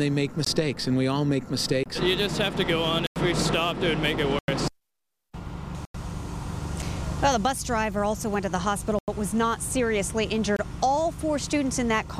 they make mistakes, and we all make mistakes. You just have to go on. If we stopped, it would make it worse. Well, the bus driver also went to the hospital but was not seriously injured. All four students in that